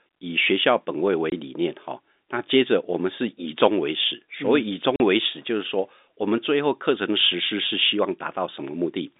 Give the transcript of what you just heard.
以学校本位为理念，哈，那接着我们是以终为始。所谓以终为始，就是说我们最后课程实施是希望达到什么目的？